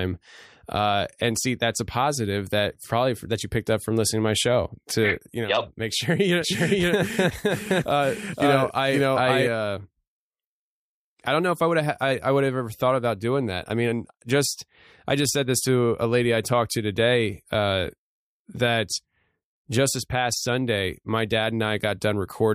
Uh, and see, that's a positive that probably for, that you picked up from listening to my show to you know yep. make sure you. uh, you know, I I uh, I don't know if I would have I, I would have ever thought about doing that. I mean, just I just said this to a lady I talked to today uh, that just this past Sunday, my dad and I got done recording